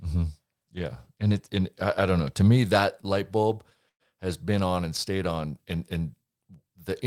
Mm-hmm. Yeah. And it and I, I don't know. To me that light bulb has been on and stayed on and and the